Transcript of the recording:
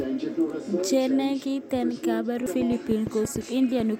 Chenegiten kepeperiat Philippines, kosubi India,